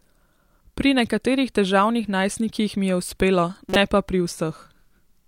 Pri nekaterih težavnih najstnikih mi je uspelo, ne pa pri vseh.